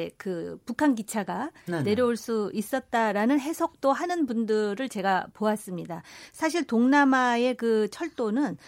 그 북한 기차가 네네. 네. 내려올 수 있었다라는 해석도 하는 분들을 제가 보았습니다. 사실 동남아의 그 철도는